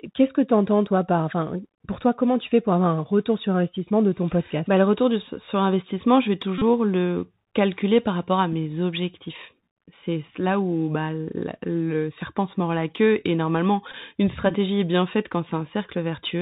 Qu'est-ce que tu entends, toi, par. Enfin, pour toi, comment tu fais pour avoir un retour sur investissement de ton podcast bah, Le retour sur investissement, je vais toujours le calculer par rapport à mes objectifs c'est là où bah, le serpent se mord la queue et normalement une stratégie est bien faite quand c'est un cercle vertueux.